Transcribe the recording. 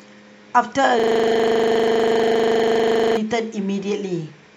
after a deleted immediately